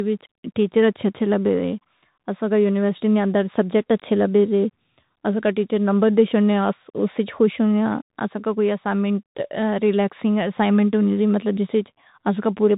وچ ٹیچر اچھے اچھے لبے وے۔ اساں کا یونیورسٹی نے اندر سبجیکٹ اچھے لبے رے۔ اساں کا ٹیچر نمبر دے شوڑنے اس اس اچ خوش ہونیا۔ اساں کا کوئی اسائمنٹ ریلیکسنگ اسائمنٹ ہونی ری، مطلب جس اچ اساں کا پورے